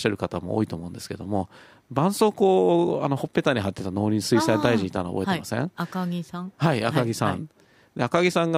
しゃる方も多いと思うんですけども絆創膏をあのほっぺたに貼ってた農林水産大臣いたの覚えてません、はい、赤木さんはい赤木さん、はいはい、赤木さんが